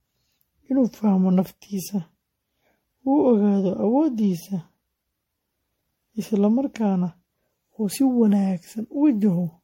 inuu fahmo naftiisa, u ogaado awoodihiisa, isla markaana uu si wanaagsan u wajaho